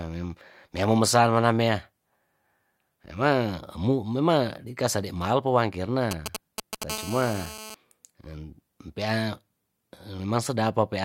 mea momesa mana mea mema mu dikasade malpo wangkerna tacuma mpea memang sedap papeanan